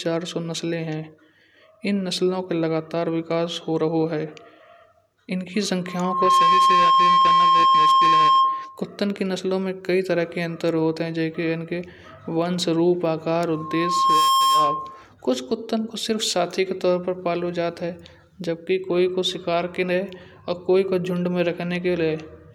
चार सौ नस्ले हां। इन नस्लों के लगातार लगातार विकास हो रहो है। इनकी संख्याओं को सही से अंकलन करना बहुत मुश्किल है। कुत्तन के नस्लों में कई तरह के अंतर होत हैं। जै के इनके वंश, रूप, आकार, उद्देश्य और स्वभाव। कुछ कुत्तन को सिर्फ साथी के तौर पर पाल जत ह। जब कि कोई को शिकार के लाये और कोई कोई झुंड में रखने के लिए।